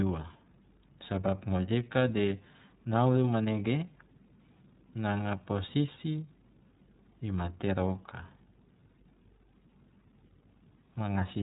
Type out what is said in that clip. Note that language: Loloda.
ua. Sabab ngojeka de nauru manege nanga posisi i matero oka, manga